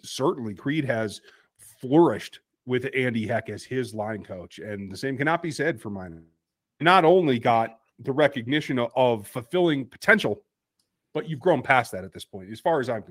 certainly Creed has flourished with Andy Heck as his line coach. And the same cannot be said for Meinerz. Not only got the recognition of fulfilling potential but you've grown past that at this point, as far as I'm